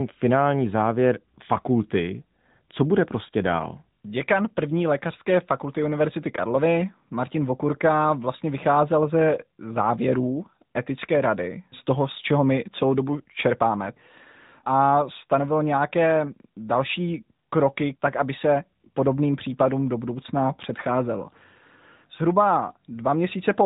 finální závěr fakulty, co bude prostě dál? Děkan první lékařské fakulty Univerzity Karlovy, Martin Vokurka, vlastně vycházel ze závěrů etické rady, z toho, z čeho my celou dobu čerpáme. A stanovil nějaké další kroky, tak aby se podobným případům do budoucna předcházelo. Zhruba dva měsíce